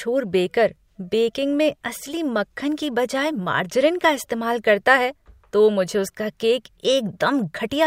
baker baking में असली मक्खन के बजाय मार्जरीन का इस्तेमाल करता है, तो मुझे उसका केक एकदम घटिया